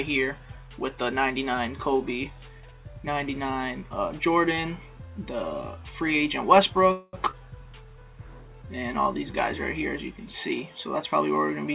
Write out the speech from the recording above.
here with the 99 Kobe 99 uh, Jordan, the free agent Westbrook, and all these guys right here as you can see. So that's probably what we're going to be